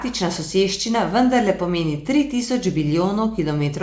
soseščina vendarle pomeni tri tisoč bilijonov kilometrov